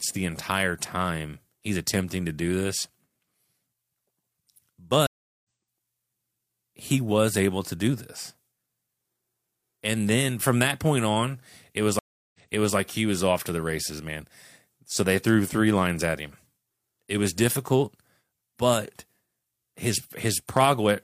the entire time he's attempting to do this. But he was able to do this. And then from that point on, it was like he was off to the races, man. So they threw three lines at him. It was difficult, but his his progress